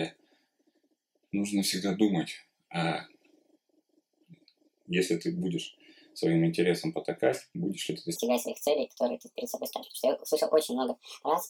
нужно всегда думать, а если ты будешь своим интересам потакать, будешь ли ты достигать своих целей, которые ты перед собой ставишь. Потому что я слышал очень много раз